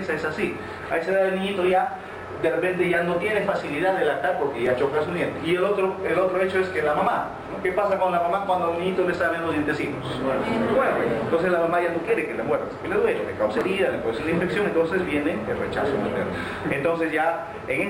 es así. A esa edad el niñito ya de repente ya no tiene facilidad de lactar porque ya choca su diente. Y el otro, el otro hecho es que la mamá, ¿qué pasa con la mamá cuando a un niñito le salen los dientecinos? Bueno, entonces la mamá ya no quiere que le muerda, que le duele, le causa herida, le ser la infección, entonces viene el rechazo materno. Entonces ya en